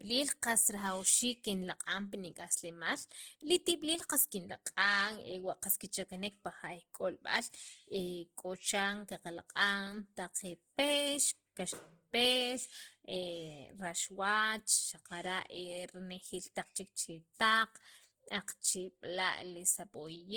tib'iliil qas rajawxiik kinlaq'an pi nik'aslemaal li tib'iliil qas kinlaq'an ewa' qas kichakanek pi jaay k'olb'al k'o chirna qalak'an pex kaxlanpex raxwach xaqara' rrenejeel nik'yaj chek chetaq aqache' b'la' li seb'oyex